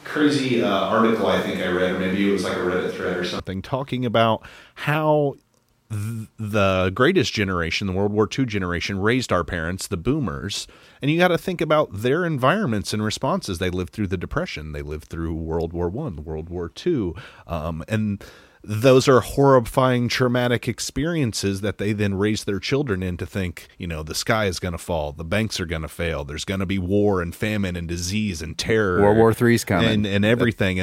crazy uh, article I think I read, or maybe it was like a Reddit thread or something, talking about how th- the greatest generation, the World War II generation, raised our parents, the boomers. And you got to think about their environments and responses. They lived through the Depression, they lived through World War One, World War Two, um, and those are horrifying traumatic experiences that they then raise their children in to think you know the sky is going to fall the banks are going to fail there's going to be war and famine and disease and terror world war three's coming and, and everything